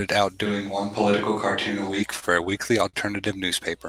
out doing one political cartoon a week for a weekly alternative newspaper.